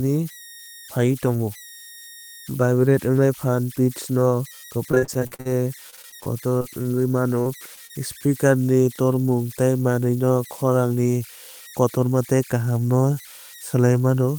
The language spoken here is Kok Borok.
thani phaiwi tongo. Vibration ni phan wngkha pitch no swnamnai kwplaisa khe khorang kotor wngwi mano. Speaker ni size tei manwi ni khorang ni kotorma tei kaham no swlaiwi mano.